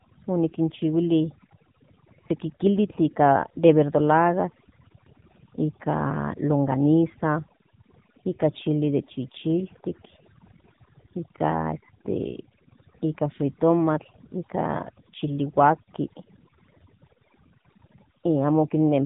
onikinchihuili seki kilitl nika de verdulaga nika longaniza nika chili de chichilzhin nika jitomatl nik chili huastli amo kienma